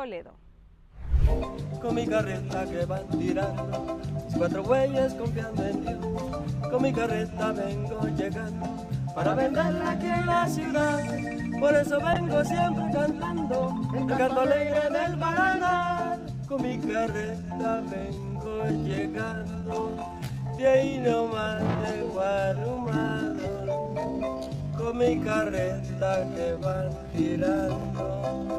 Toledo. Con mi carreta que van tirando, mis cuatro huellas confiando en Dios. Con mi carreta vengo llegando para venderla aquí en la ciudad. Por eso vengo siempre cantando el canto alegre del Paraná con mi carreta vengo llegando, y ahí nomás de Guarumado, con mi carreta que van tirando,